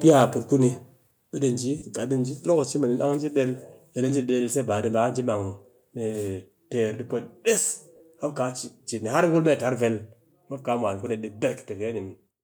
ya put ku ni ku ɗi ji, lokaci mɨni ɗang ji del ɓe ni del a del se. Ba ɗi mang pe pwet des mop kaa cin ni har wul mee tar vel mop kaa mwan ku ni barkatek de ni muw.